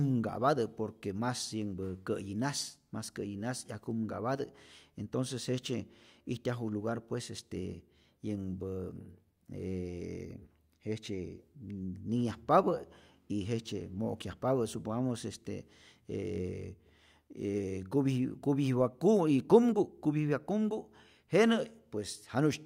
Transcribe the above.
kumka'patä por que mas yänhpä kä'yi najs, mas kä'yi najs, 'yak kumka'patä, entonces jejtzye ijtyaju lugar, pues este yänhpä jejtzye nn- niyajpapä y jejtzye mo'kyajpapä, supongamos este ee e e kupyi kupiwak ku'y kumku kupiwyay kumku jenä pues janu'sytyi